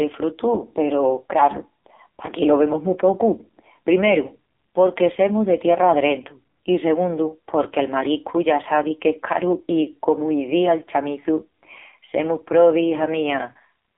desfrutu peru, craru, paquí lo vemus mu pocu. Primeru, porque semus de tierra adrentu i, segundu, porque el mariscu ya sabis qu'es caru i, comu izía'l Chamiçu: "Semus probis, ija mía,